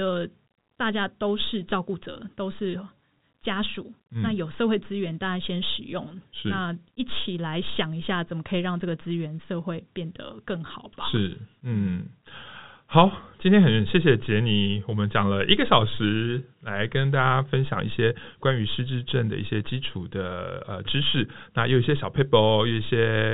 得大家都是照顾者，都是。家属，那有社会资源，大家先使用。那一起来想一下，怎么可以让这个资源社会变得更好吧？是，嗯，好，今天很谢谢杰尼，我们讲了一个小时，来跟大家分享一些关于失智症的一些基础的呃知识。那有一些小 paper，有一些